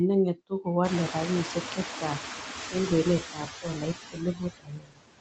ne ng'etuu kowaale rabisiek chechang' eng' kwenetap tolaiit elipuut agenge